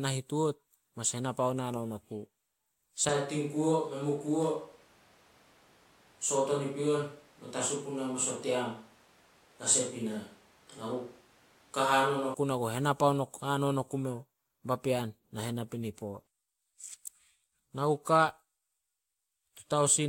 na hituot, mas henapoan haraeh oku. Sait tin kuo, men mu kuo. Soot on i pion, me tasu puna mes o team, ka sep ina. Na gu ka hahon oku, na gu henapoan hanon oku meo papean, nahen hapininipo. Na gu ka tu toasin